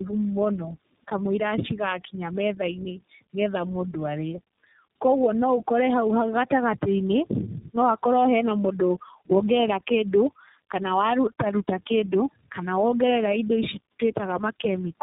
mũno kamũira cigakinya methai-inĩ nĩgetha mũndũ arĩe, koguo no ũkore hau gatagatĩ-inĩ no hakorũo he na mũndũ wongerera kĩndũ kana warutaruta kĩndũ kana wongerera indo ici tũĩtaga ma chemical.